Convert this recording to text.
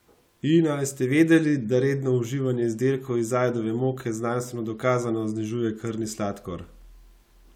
In ali ste vedeli, da redno uživanje izdelkov iz ajdove moke znanstveno dokazano znižuje krvni sladkor?